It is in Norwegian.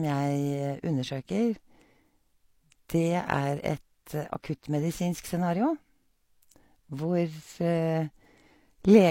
jeg undersøker, det er et akuttmedisinsk scenario hvor